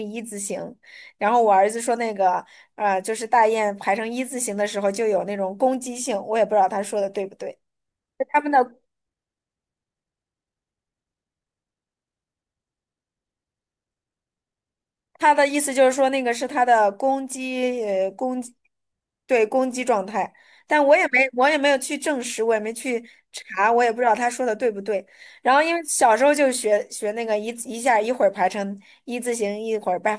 一字形，然后我儿子说那个呃，就是大雁排成一字形的时候就有那种攻击性，我也不知道他说的对不对。他们的他的意思就是说，那个是他的攻击，呃，攻击，对，攻击状态。但我也没，我也没有去证实，我也没去查，我也不知道他说的对不对。然后因为小时候就学学那个一字一下，一会儿排成一字形，一会儿排